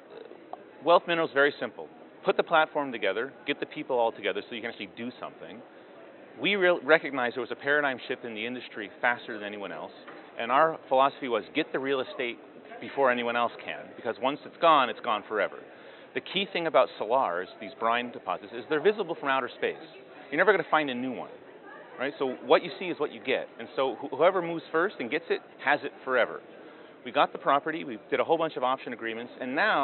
Wealth Minerals very simple. Put the platform together, get the people all together so you can actually do something we recognized there was a paradigm shift in the industry faster than anyone else, and our philosophy was get the real estate before anyone else can, because once it's gone, it's gone forever. The key thing about salars, these brine deposits, is they're visible from outer space. You're never going to find a new one, right? So what you see is what you get, and so wh whoever moves first and gets it has it forever. We got the property, we did a whole bunch of option agreements, and now